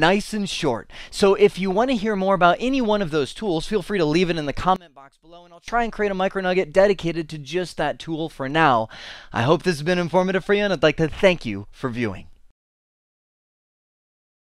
nice and short. So, if you want to hear more about any one of those tools, feel free to leave it in the comment box below, and I'll try and create a micro nugget dedicated to just that tool for now. I hope this has been informative for you, and I'd like to thank you for viewing.